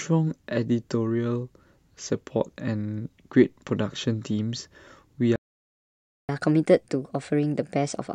strong editorial support and great production teams we are committed to offering the best of our